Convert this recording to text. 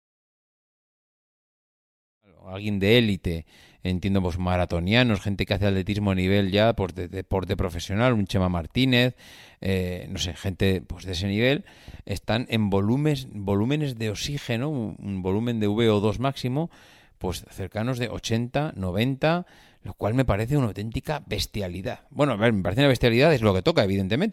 ver que, bueno, primero, un deportista profesional o alguien de élite, entiendo, pues maratonianos, gente que hace atletismo a nivel ya, pues deporte profesional, un Chema Martínez, eh, no sé, gente pues de ese nivel, están en volúmenes, volúmenes de oxígeno, un volumen de VO2 máximo pues cercanos de 80, 90, lo cual me parece una auténtica bestialidad. Bueno, me parece una bestialidad, es lo que toca, evidentemente,